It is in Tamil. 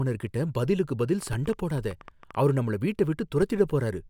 ஓனர்கிட்ட பதிலுக்கு பதில் சண்ட போடாத. அவரு நம்மள வீட்ட விட்டு துரத்திடப் போறாரு.